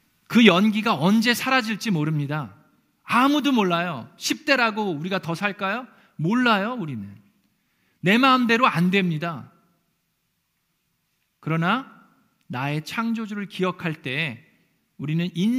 그 연기가 언제 사라질지 모릅니다. 아무도 몰라요. 10대라고 우리가 더 살까요? 몰라요, 우리는. 내 마음대로 안 됩니다. 그러나 나의 창조주를 기억할 때 우리는